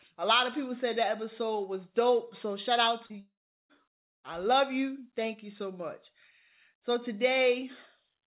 A lot of people said that episode was dope. So, shout out to I love you. Thank you so much. So, today,